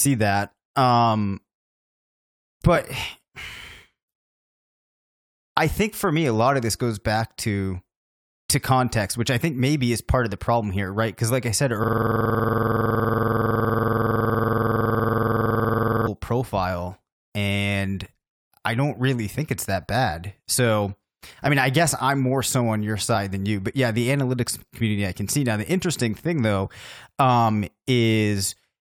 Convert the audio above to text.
see that. Um, but I think for me, a lot of this goes back to to context, which I think maybe is part of the problem here, right? Because like I said whole profile, and I don't really think it's that bad. So. I mean, I guess I'm more so on your side than you, but yeah, the analytics community I can see now. The interesting thing though um, is